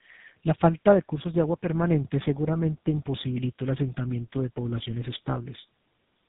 La falta de cursos de agua permanente seguramente imposibilitó el asentamiento de poblaciones estables.